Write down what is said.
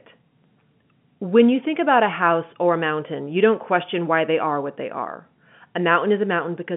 When you think about a house or a mountain, you don't question why they are what they are. A mountain is a mountain because